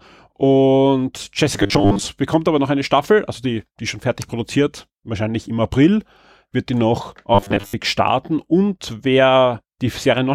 Und Jessica Jones bekommt aber noch eine Staffel, also die, die schon fertig produziert, wahrscheinlich im April wird die noch auf Netflix starten. Und wer die Serie noch